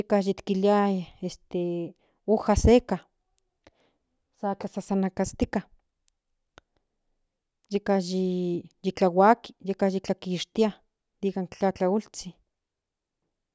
yitkilia este hoja seka san tlasasanikastika yeka yi tlahuaki yeka yi nikishtia nikan tlatlaolzhin